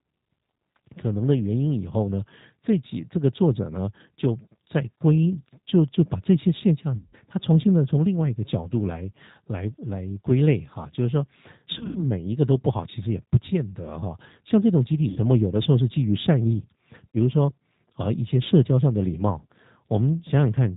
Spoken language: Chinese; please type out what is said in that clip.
可能的原因以后呢，这几这个作者呢就。在归就就把这些现象，他重新的从另外一个角度来来来归类哈，就是说是不是每一个都不好，其实也不见得哈。像这种集体沉默，有的时候是基于善意，如说啊一些社交上的礼貌。我们想想看，